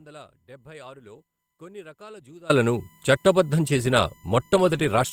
వందల జూదాలను చట్టబద్ధం చేసిన మొట్టమొదటి